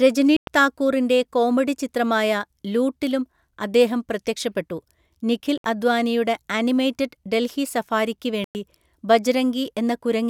രജനിഷ് താക്കൂറിന്റെ കോമഡി ചിത്രമായ ലൂട്ടിലും അദ്ദേഹം പ്രത്യക്ഷപ്പെട്ടു, നിഖിൽ അദ്വാനിയുടെ ആനിമേറ്റഡ് ഡൽഹി സഫാരിക്ക് വേണ്ടി ബജ്‌രംഗി എന്ന കുരങ്ങിന്